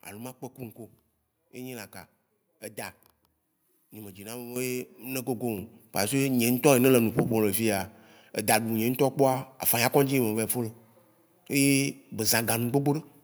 alo ma kpɔɛ ku ŋku o. Ye nyi lã ka? Edã. Nye me dzina be ne gogoŋ o. Pa se, nye ŋtɔ yi né le nuƒo ƒo le fiyea, edã ɖu nye ŋtɔ kpɔa, afagnan kɔ̃dzi me va yi fó ɖo. Ye be zã ga nuŋ gbogboɖe.